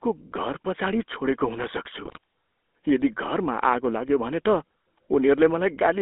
घरपछाडि छोडेको हुन सक्छु। यदि घरमा आगो लाग्यो भने त उनीहरूले मलाई गाली